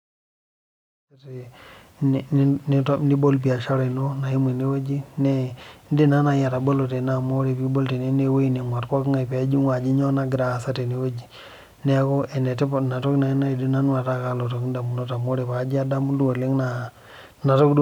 iyeu nai nishet i nibol biashara ino naimu ene wueji ne, iindim taa nai atabolo tene amu ore piibol tene nee ewuei neng'uar poking'ai peejing'u ajo nyoo nagira aasa tene wueji. Neeku ene tipat ina toki naidim nai nanu ataa kaalotoki indamunot amu ore paajo adamu oleng' naa inatoki duo